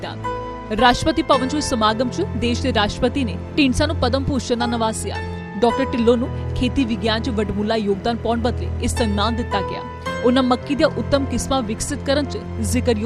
ਰਾਸ਼ਟਰਪਤੀ ਭਵਨ 'ਚ ਸਮਾਗਮ 'ਚ ਦੇਸ਼ ਦੇ ਰਾਸ਼ਟਰਪਤੀ ਨੇ ਢੀਂਡਸਾ ਨੂੰ ਪਦਮ ਭੂਸ਼ਣ ਨਾਲ ਨਵਾਜ਼ਿਆ ਡਾਕਟਰ ਢਿੱਲੋਂ ਨੂੰ ਖੇਤੀ ਵਿਗਿਆਨ 'ਚ ਵੱਡਮੁੱਲਾ ਯੋਗਦਾਨ ਪਾਉਣ ਬਦਲੇ ਇਸ ਸਨਮਾਨ ਦਿੱਤਾ ਗਿਆ ਉਹਨਾਂ ਮੱਕੀ ਦੀਆਂ ਉੱਤਮ ਕਿਸਮਾਂ ਵਿਕਸਿਤ ਕਰਨ 'ਚ ਜ਼ਿਕਰਯੋਗ